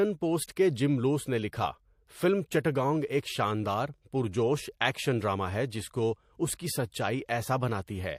Post کے Jim Luce نے لکھا، 'فلم چٹاگانگ ایک شاندار، پُرجوش ایکشن ڈرامہ ہے جس کو اس کی سچائی ایسا بناتی ہے۔